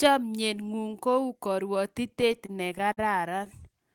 chamiet ngun kou karuatitet ne kararan